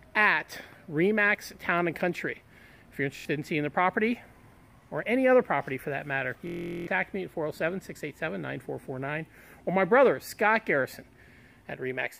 at Remax Town and Country. If you're interested in seeing the property, or any other property for that matter, you contact me at 407 687 9449 or my brother, Scott Garrison, at Remax